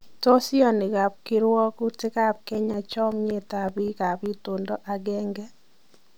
Tos ioni kabkiruwokitab Kenya chomiet ab biik ab intondo ageng'e.